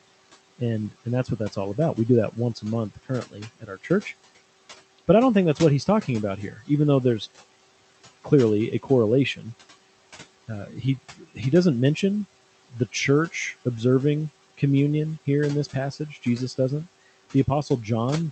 And, and that's what that's all about. We do that once a month currently at our church. But I don't think that's what he's talking about here, even though there's clearly a correlation. Uh, he, he doesn't mention the church observing communion here in this passage. Jesus doesn't. The Apostle John